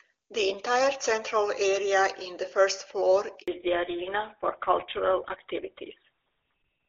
The entire central area in the first floor is the arena for cultural activities.